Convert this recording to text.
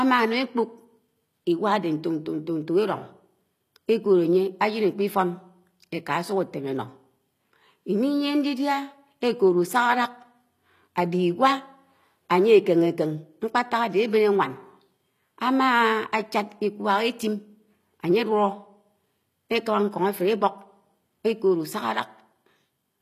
ãmanam̃ ekpók iḡwa ãde ñto̱k ñto̱k ñto̱k ẽlo̱n, éko̱d ãnye̱ ãjen ñkpifo̱n èka ãsuk ãtem ãno. Imiyie ñdidia̱ éko̱lo̱ ũsahãlák ade̱ igw̄aye ekéyekén mkp̄atãk ãde ébeṉ ewan. am̃a ãchad ikw̄aha étim ében éwan, áye árolo̱, ékam̄a ñko̱n ãfelé ébo̱k